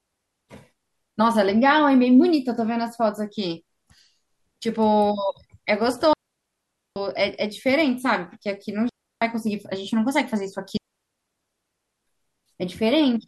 Nossa, legal, hein? Bem bonita, tô vendo as fotos aqui. Tipo, é gostoso, é, é diferente, sabe? Porque aqui não- a vai conseguir, a gente não consegue fazer isso aqui É diferente.